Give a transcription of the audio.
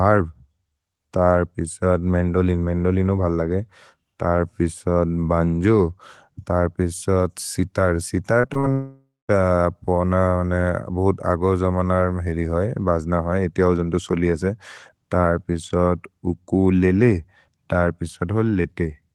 हर्प्, तर् पिशोद् मन्दोलिन्। मन्दोलिनु भल् लगय्, तर् पिशोद् बन्जो, तर् पिशोद् सितर्, सितर् तो मने पोन, बहुत् अग जमनर् हेरि होइ। भ्हज्न होइ, एति औजन् तो सोलि असे, तर् पिशोद् उकुलेले, तर् पिशोद् होल् लेते।